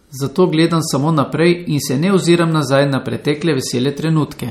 Zato gledam samo naprej in se ne oziram nazaj na pretekle vesele trenutke.